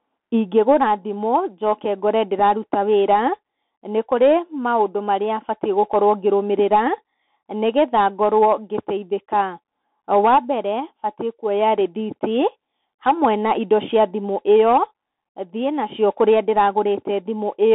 Ingĩgũra thimũ njoke ngore ndĩraruta wĩra, nĩ kũrĩ maũndũ marĩa batiĩ gũkorwo ngĩrũmĩrĩra, nĩgetha ngorwo ngĩteithĩka. Wa mbere, batiĩ kuoya rithiti, hamwe na indo cia thimũ ĩyo, thiĩ nacio kũrĩa ndĩragũrĩte thimũ